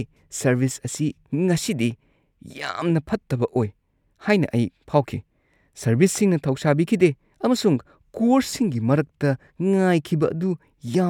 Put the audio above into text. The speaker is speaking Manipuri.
ꯁꯔꯕꯤꯁ ꯑꯁꯤ ꯉꯁꯤꯗꯤ ꯌꯥꯝꯅ ꯐꯠꯇꯕ ꯑꯣꯏ ꯍꯥꯏꯅ ꯑꯩ ꯐꯥꯎꯈꯤ꯫ ꯁꯔꯚꯤꯁꯁꯤꯡꯅ ꯊꯧꯁꯥꯕꯤꯈꯤꯗꯦ ꯑꯃꯁꯨꯡ ꯀꯣꯔꯁꯁꯤꯡꯒꯤ ꯃꯔꯛꯇ ꯉꯥꯏꯈꯤꯕ ꯑꯗꯨ